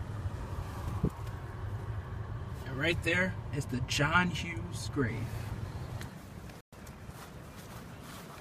And right there is the John Hughes grave.